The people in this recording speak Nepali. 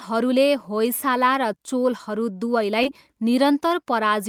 होयसाला र चोलहरू दुवैलाई निरन्तर पराजित